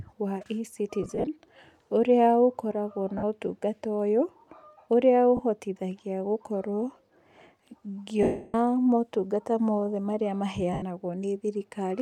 ya eCitizen, ũrĩa ũkoragwo na ũtungata ũyũ, ũrĩa ũhotithagia gũkorwo ngĩona motungata mothe marĩa maheanagwo nĩ thirikari